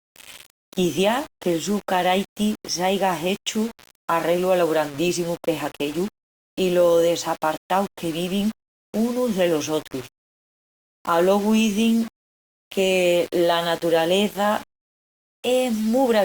Quiciás qu'el su caraiti s'aiga hechu arreglu alo grandíssimu qu'es aquellu i lo desapartaus que vivin unus delos otrus. Alogu izin que la naturaleza es mu